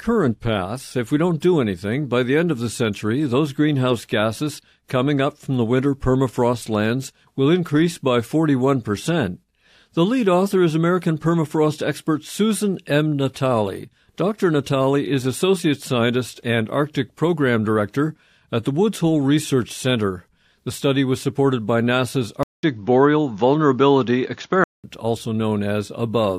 current path, if we don't do anything, by the end of the century, those greenhouse gases coming up from the winter permafrost lands will increase by 41%. The lead author is American permafrost expert Susan M. Natali. Dr. Natali is associate scientist and Arctic program director at the Woods Hole Research Center. The study was supported by NASA's Arctic Boreal Vulnerability Experiment, also known as ABOVE.